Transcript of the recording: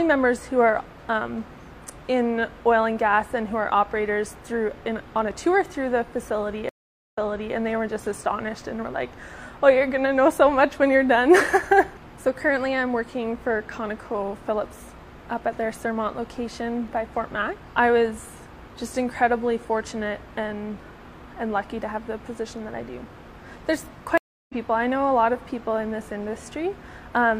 members who are um, in oil and gas and who are operators through in, on a tour through the facility, and they were just astonished and were like, "Oh, you're gonna know so much when you're done." so currently, I'm working for ConocoPhillips Phillips up at their Surmont location by Fort Mac. I was just incredibly fortunate and and lucky to have the position that I do there's quite people. I know a lot of people in this industry, um,